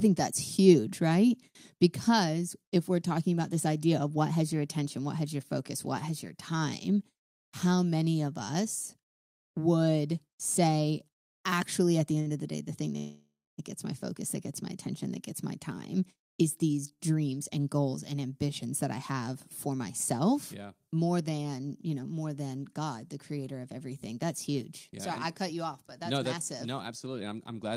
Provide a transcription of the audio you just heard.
think that's huge, right? Because if we're talking about this idea of what has your attention, what has your focus, what has your time, how many of us would say, actually, at the end of the day, the thing that gets my focus, that gets my attention, that gets my time is these dreams and goals and ambitions that I have for myself yeah. more than, you know, more than God, the creator of everything. That's huge. Yeah. Sorry, I cut you off, but that's no, massive. no, absolutely. I'm, I'm glad